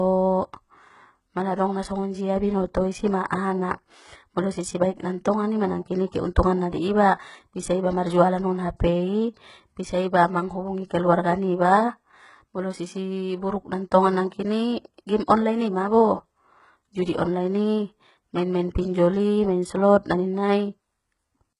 mala dong nasongonjia binoto isi ma aha na molo sisi baikna ntongan ima nangkini keuntunganna di iba bisa iba marjualan ngon hapei bisa iba manghubungi keluarga niba molo sisi burukna ntongan nangkini gim online imabo judi online i main-main pinjoli main slot na ninnai.